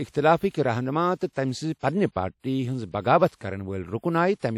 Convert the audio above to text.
اِختلافٕکۍ رہنُما تہٕ تٔمۍ سٕنزِ پنٛنہِ پارٹی ہٕنٛز بغاوت كرن وٲلۍ ركن آیہ تمی